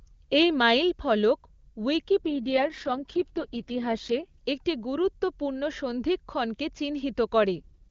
এই মাইলফলক উইকিপিডিয়ার সংক্ষিপ্ত ইতিহাসে একটি গুরুত্বপূর্ণ সন্ধিক্ষণকে চিহ্নিত করে।